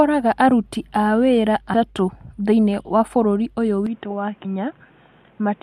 nĩũkoraga aruti a wĩra matatũ thĩiniĩ wa bũrũri ũyũ witũ wa kenya,